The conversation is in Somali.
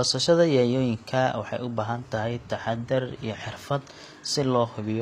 Goosashada yaanyooyinka waxay u baahan tahay taxaddar iyo xirfad si loo hubiyo